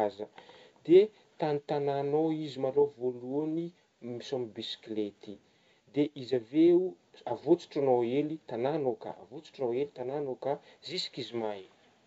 zaza de tantanàgnao ma lô izy voalohany misôma bisikilety de izy avy eo a-avotsotragnao hely tanàgnao ka avotsotagnao hely tanàgnao ka zisky izy mahay.